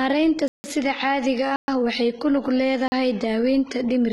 Maareynta sida caadiga ah waxay ku lug leedahay daaweynta dhimirka.